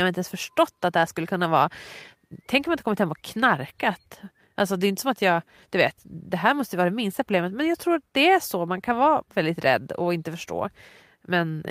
har inte ens förstått att det här skulle kunna vara... Tänk om jag inte kommit hem och knarkat. Alltså det är inte som att jag, du vet, det här måste vara det minsta problemet. Men jag tror att det är så, man kan vara väldigt rädd och inte förstå. Men